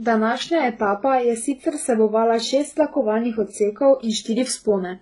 Današnja etapa je sicer vsebovala šest tlakovanih odsekov in štiri vzpone.